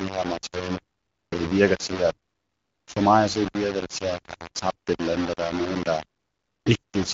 det her materiale. Så det virker til, at for mig at se virker det til, at han har tabt et eller andet, og der er nogen, der ikke